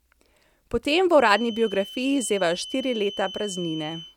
Potem v uradni biografiji zevajo štiri leta praznine.